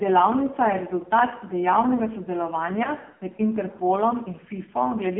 Delavnica je rezultat dejavnega sodelovanja med Interpolom in Fifo glede